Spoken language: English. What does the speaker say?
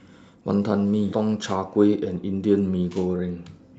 Wantan Mee Sotong Char Kway and Indian Mee Goreng